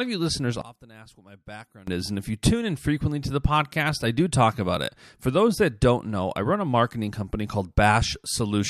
of you listeners often ask what my background is, and if you tune in frequently to the podcast, I do talk about it. For those that don't know, I run a marketing company called Bash Solutions